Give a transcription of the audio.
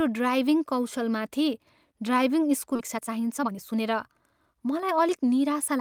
driving कौशलमाथि driving स्कुलबाट समीक्षा चाहिन्छ भन्ने सुनेर मलाई अलिक निराशा